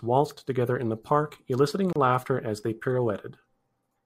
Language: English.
waltzed together in the park eliciting laughter as they pirouetted.